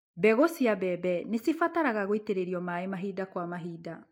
Mbegũ cia mbembe nĩcibataraga gũitĩrĩrio maĩ mahinda kwa mahinda.